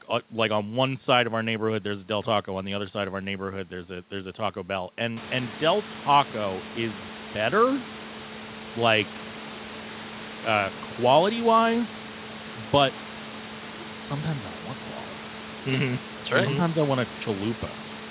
uh, like on one side of our neighborhood there's a Del Taco, on the other side of our neighborhood there's a there's a Taco Bell. And and Del Taco is better like uh quality wise, but sometimes I don't want quality. Mm-hmm. That's right. Mm-hmm. Sometimes I want a chalupa.